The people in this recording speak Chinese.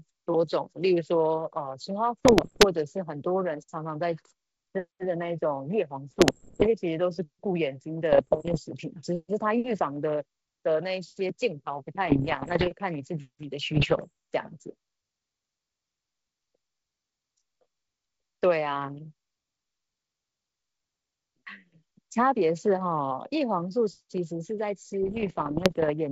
多种，例如说呃青花素，或者是很多人常常在吃的那一种叶黄素，这些其实都是顾眼睛的保健食品，只是它预防的的那一些镜头不太一样，那就看你自己的需求这样子。对啊，差别是哈、叶黄素其实是在吃预防那个眼